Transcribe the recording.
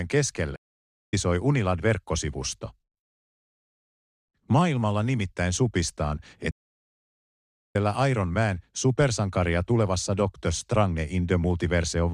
keskelle, uutisoi Unilad verkkosivusto. Maailmalla nimittäin supistaan, että näytellä Iron Man supersankaria tulevassa Doctor Strange in the Multiverse of